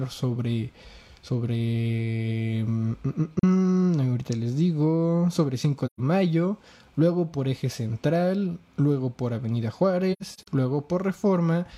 sobre sobre... Mm, mm, mm, ahorita les digo, sobre 5 mayo, luego por Eje Central, luego por Avenida Juárez, luego por Reforma